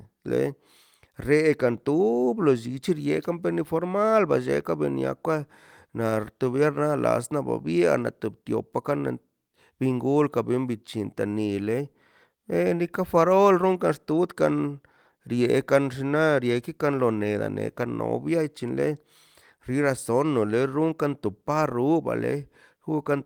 lee renkan tu bleka llejan bene formal tekan wineakan na tubeal raskan oga biana la tio top pokanen tim gulkan llin tanile e nka farol runkan tudkan riekan llinar jikan lo neda binkan tia chinle rian sonle le run kan tu parrubale upan